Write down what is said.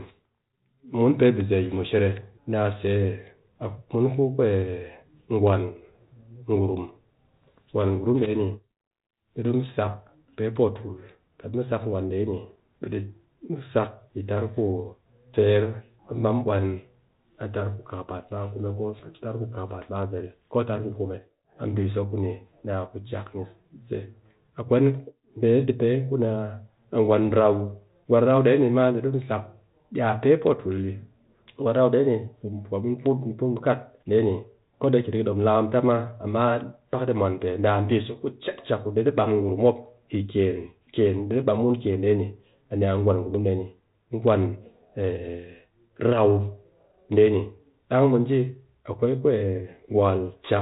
mun pe bise mushere nia se, man ngwan gurum, gwan gurum dee ni, de di mu sak pee po tul, kat mu sak gwan dee, mu sak yi tar ku feer, mu baa mu bwan a tar ku kakapaat ba kume, ko tar ku kakapaat ba ba vel, ko tar ku kume, a mbi so ku ni, nia ku chakni se, akwai mee di pee ku mop di pet ni a gwan rau, gwanrau dee ma, dee di mu sakni a pe poo tul dɨ, gwan rau deeni kwa mun mu put mu put mu katdee ni, ko dayake ni po dom lakam ta ma, amma pak ɗi mwan pe, niaa mbi so ku chak chakku di bam gurum mop yi kyen, yi kyen dee di bam mun kyen dee ni, ni a gwan gurum dee ni, gwan rau dee ni, dang mu ji akwai gwakal chak,